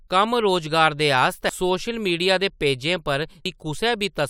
कम्म-रोजगार दे आस्तै social media दे पेजें पर गेदी कुसै बी